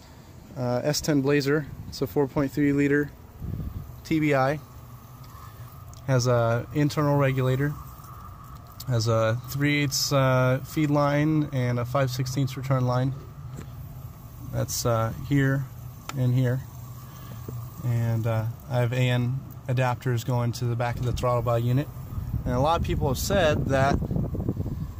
uh, S10 Blazer. It's a 4.3 liter TBI has a internal regulator, has a 3 8 uh, feed line and a 5 16 return line. That's uh, here and here. And uh, I have AN adapters going to the back of the throttle body unit. And a lot of people have said that